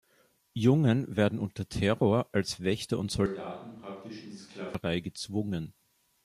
Jungen werden unter Terror als Wächter und Soldaten praktisch in die Sklaverei gezwungen.